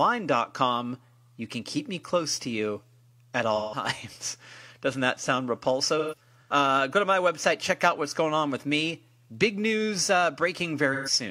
you can keep me close to you at all times. Doesn't that sound repulsive? Uh, go to my website, check out what's going on with me. Big news uh, breaking very soon.